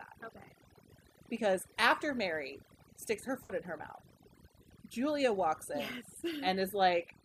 that. Okay. Because after Mary sticks her foot in her mouth, Julia walks in yes. and is like,